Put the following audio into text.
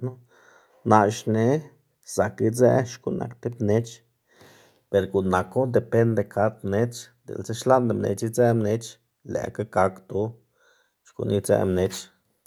knu. Naꞌ xne zak idzëꞌ xkuꞌn nak tib mnech, ber gu'n naku depende kad mnech, di'ltsa xla'nda mnech idzëꞌ mnech lëꞌkga gakdo xkuꞌn idzëꞌ mnech.